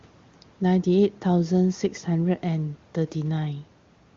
ninety eight thousand six hundred and thirty nine